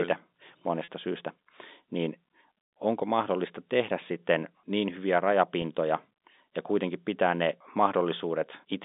mm, kyllä. monesta syystä, niin onko mahdollista tehdä sitten niin hyviä rajapintoja ja kuitenkin pitää ne mahdollisuudet